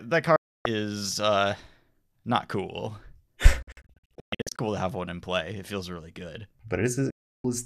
that card is uh not cool. I mean, it's cool to have one in play. It feels really good. But is it as